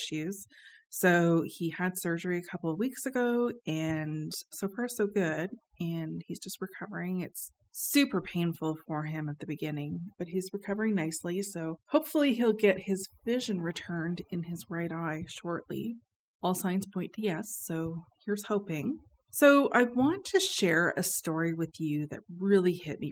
issues. So, he had surgery a couple of weeks ago and so far so good and he's just recovering. It's super painful for him at the beginning, but he's recovering nicely, so hopefully he'll get his vision returned in his right eye shortly. All signs point to yes, so here's hoping. So, I want to share a story with you that really hit me